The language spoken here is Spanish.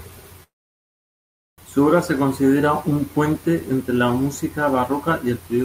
Su obra se consideran un "puente" entre la música barroca y el periodo